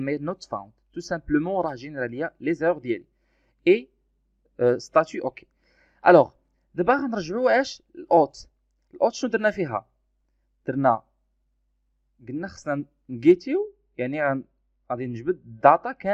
email not found. Tout simplement راه généralement les erreurs ديالي. Et euh, statut OK. Alors دابا غنرجعو اش الاوت الاوت شنو درنا فيها درنا قلنا خصنا نجيتيو يعني غادي نجبد الداتا